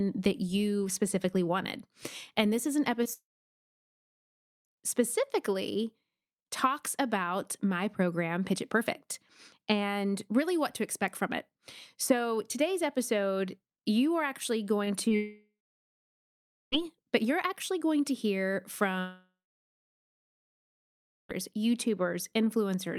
that you specifically wanted. And this is an episode specifically talks about my program, Pitch It Perfect, and really what to expect from it. So today's episode you are actually going to me, but you're actually going to hear from creators, YouTubers, influencers,